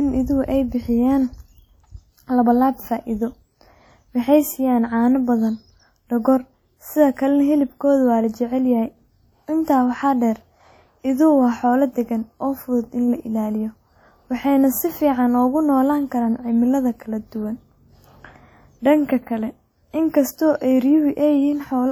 in iduhu ay bixiyaan labanlaab faa’iido: waxay siiyaan caano badan iyo dhogor, sidoo kalena hilibkoodu waa la jecel yahay. Intaa waxaa dheer, iduhu waa xoolo daggan oo fudud in la ilaaliyo, waxayna si fiican ugu noolaan karaan cimilada kala duwan. Dhanka kale, in kasta oo riyaha ay yihiin xoolo